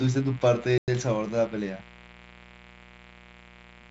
tuviste tu parte del sabor de la pelea.